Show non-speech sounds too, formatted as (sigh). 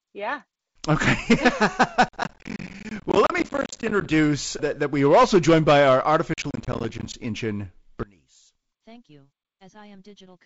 Yeah. Okay. (laughs) well, let me first introduce that, that we are also joined by our artificial intelligence engine, Bernice. Thank you. As I am digital